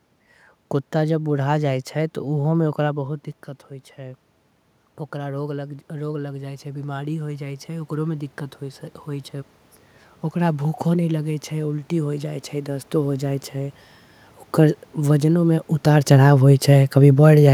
कुत्ता जब बूढ़ा जाइल ओकरा में रोग। लग जाई छे ओकरा बीमारी लग जाई छे। ओकरा में दिक्कत होई छे ओकरा भूखो। नई लगे जाई छे ओकरा उल्टी होई जाई। छे ओकर वजनों में कई उतार चढ़ाव। होई छे कभी बढ़